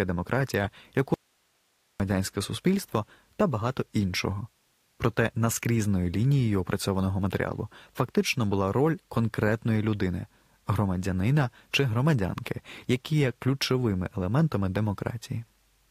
демократія, яку громадянське суспільство та багато іншого. Проте наскрізною лінією опрацьованого матеріалу фактично була роль конкретної людини, громадянина чи громадянки, які є ключовими елементами демократії.